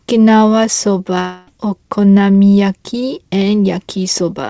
Okinawa Soba Okonomiyaki and Yaki Soba